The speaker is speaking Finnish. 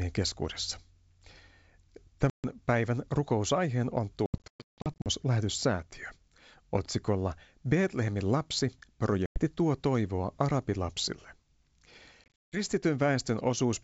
keskuudessa. Tämän päivän rukousaiheen on tuottanut Patmos-lähetyssäätiö. Otsikolla Bethlehemin lapsi projekti tuo toivoa arabilapsille. Kristityn väestön osuus